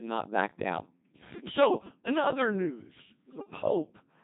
not back down. So, in other news, the Pope